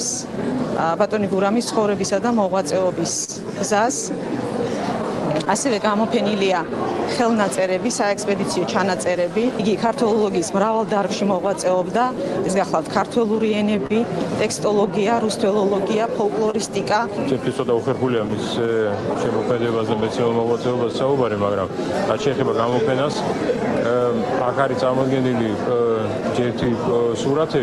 ბატონი გურამის ცხოვრებისა და მოღვაწეობის გზას. ასევე გამოფენილია ხელნაწერები, საექსპედიციო ჩანაწერები. იგი ქართოლოგიის მრავალ დარგში მოღვაწეობდა. ეს გახლავთ ქართველური ენები, ტექსტოლოგია, რუსთველოლოგია, ფოლკლორისტიკა. ერთი ცოტა უხერხულია მის შემოქმედებაზე მეცნიერულ მოღვაწეობას საუბარი, მაგრამ რაც შეეხება გამოფენას, აქ არის წარმოდგენილი ერთი სურათები,